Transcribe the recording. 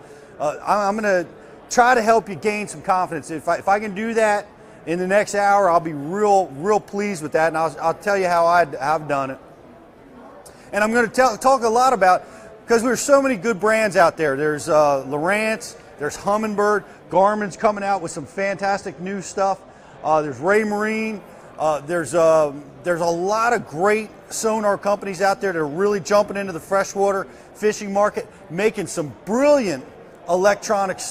Uh, I'm, I'm going to try to help you gain some confidence. If I, if I can do that in the next hour, I'll be real, real pleased with that, and I'll, I'll tell you how i I've done it. And I'm going to talk a lot about, because there's so many good brands out there. There's uh, Lowrance, there's Humminbird, Garmin's coming out with some fantastic new stuff. Uh, there's Raymarine. Uh, there's, uh, there's a lot of great sonar companies out there that are really jumping into the freshwater fishing market, making some brilliant electronic